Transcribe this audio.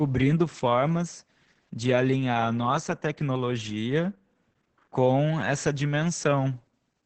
descobrindo formas de alinhar a nossa tecnologia com essa dimensão.